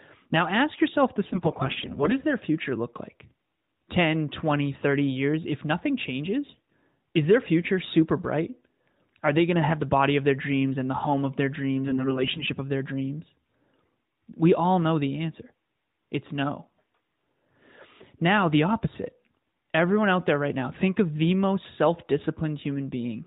Now ask yourself the simple question what does their future look like? 10, 20, 30 years, if nothing changes, is their future super bright? Are they going to have the body of their dreams and the home of their dreams and the relationship of their dreams? We all know the answer. It's no. Now, the opposite. Everyone out there right now, think of the most self disciplined human being